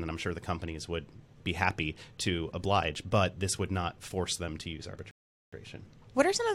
and I'm sure the companies would be happy to oblige, but this would not force them to use arbitration. What are some of